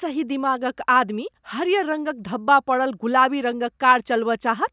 सही दिमाग क आदमी हरियर रङ्गक धब्बा पड़ल, गुलाबी रङ्गक कार चलबय चाहत?